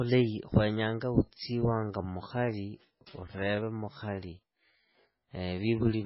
khulahi khwenyanga utsi wanga mukhali ureve mukhali vivuli